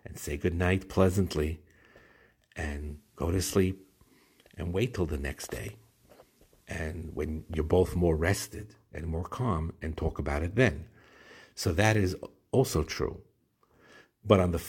and say goodnight pleasantly and go to sleep and wait till the next day. And when you're both more rested and more calm and talk about it then. So that is also true. But on the